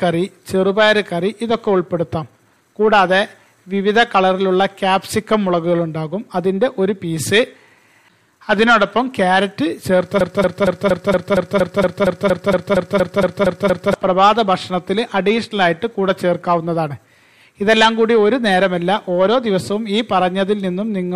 ചെറുപയർ കറി ഇതൊക്കെ ഉൾപ്പെടുത്താം കൂടാതെ വിവിധ കളറിലുള്ള ക്യാപ്സിക്കം ഉണ്ടാകും അതിൻ്റെ ഒരു പീസ് അതിനോടൊപ്പം ക്യാരറ്റ് ചേർത്ത പ്രഭാത ഭക്ഷണത്തിൽ ആയിട്ട് കൂടെ ചേർക്കാവുന്നതാണ് ഇതെല്ലാം കൂടി ഒരു നേരമല്ല ഓരോ ദിവസവും ഈ പറഞ്ഞതിൽ നിന്നും